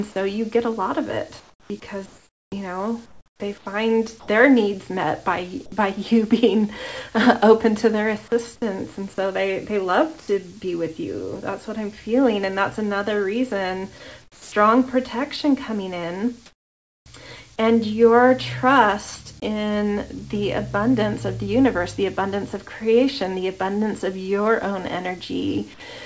so you get a lot of it because, you know, they find their needs met by by you being uh, open to their assistance and so they they love to be with you that's what i'm feeling and that's another reason strong protection coming in and your trust in the abundance of the universe, the abundance of creation, the abundance of your own energy